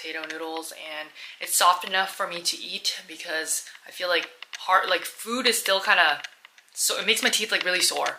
potato noodles, and it's soft enough for me to eat because I feel like hard like food is still kind of so it makes my teeth like really sore